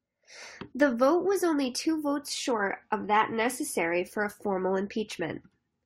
The vote was only two votes short of that necessary for a formal impeachment.